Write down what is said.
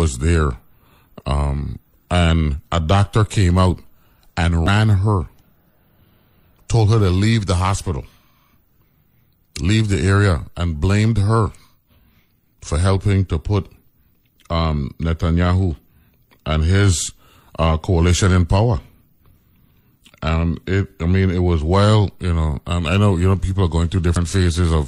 was there um, and a doctor came out and ran her told her to leave the hospital leave the area and blamed her for helping to put um, Netanyahu and his uh, coalition in power. And um, it, I mean, it was well, you know, and I know, you know, people are going through different phases of,